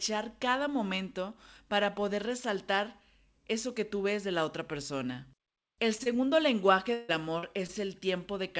cada momento para poder resaltar eso que tú ves de la otra persona. El segundo lenguaje amor es el tiempo de